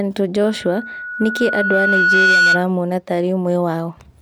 Anto Jocua: Nĩ kĩĩ andũ a Nainjeria maramuona tarĩ ũmwe wao.